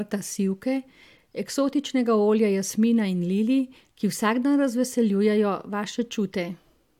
vrta sivke, eksotičnega olja jasmina in lilij, ki vsak dan razveseljujejo vaše čute?